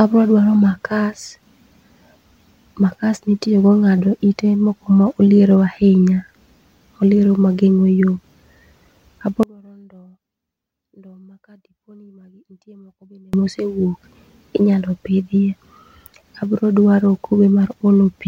Abro duaro makas, makas mitiyogo ng'ado ite moko ma oliero ahinya, oliero ma geng'o yo. Abro duaro ndo, ndo ma kadipo ni nitie moko bende mosewuok, inyalo pidhiye. Abroduaro kube mar olo pi,